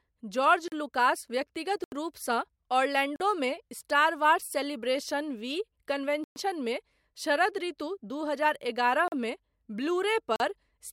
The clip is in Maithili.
जॉर्ज लुकास व्यक्तिगत रूपसँ ऑरलैंडोमे स्टार वार्ससेलिब्रेशन वी कन्वेंशनमे शरद ऋतु दू हजार एगारह मे ब्लू रे पर